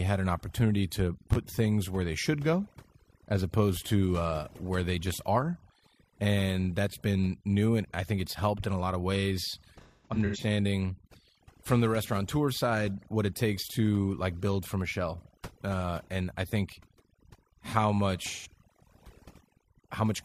had an opportunity to put things where they should go, as opposed to uh, where they just are. And that's been new, and I think it's helped in a lot of ways. Understanding from the restaurateur side what it takes to like build from a shell, uh, and I think how much how much